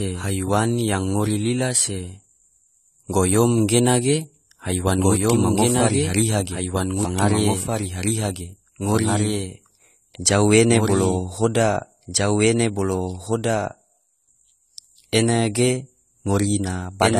Haiwan yang ngori lila se goyom gena ge haiwan nguti ma ngofa riha-riha ge, fangare ngori jau ene bolo hoda ene